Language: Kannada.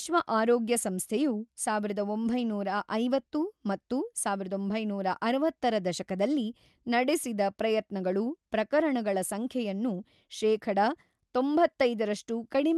ವಿಶ್ವ ಆರೋಗ್ಯ ಸಂಸ್ಥೆಯು ಸಾವಿರದ ಒಂಬೈನೂರ ಐವತ್ತು ಮತ್ತು ಸಾವಿರದ ಒಂಬೈನೂರ ಅರವತ್ತರ ದಶಕದಲ್ಲಿ ನಡೆಸಿದ ಪ್ರಯತ್ನಗಳು ಪ್ರಕರಣಗಳ ಸಂಖ್ಯೆಯನ್ನು ಶೇಖಡ ತೋಂಬತೈದರಷ್ಟು